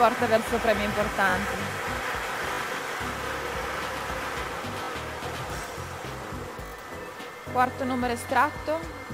porta verso premi importanti. quarto numero estratto